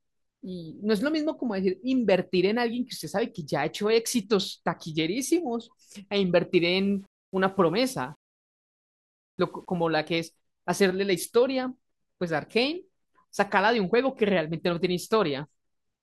Y no es lo mismo como decir invertir en alguien que usted sabe que ya ha hecho éxitos taquillerísimos a invertir en una promesa, lo- como la que es hacerle la historia, pues a Arcane, sacarla de un juego que realmente no tiene historia.